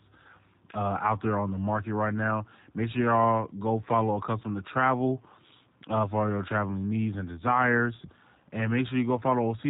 uh, out there on the market right now. Make sure y'all go follow a to travel uh, for all your traveling needs and desires. And make sure you go follow Osita